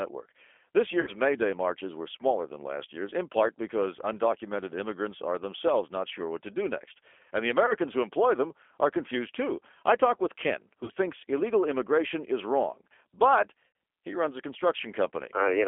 Network. This year's May Day marches were smaller than last year's, in part because undocumented immigrants are themselves not sure what to do next. And the Americans who employ them are confused too. I talk with Ken, who thinks illegal immigration is wrong, but he runs a construction company. Uh, you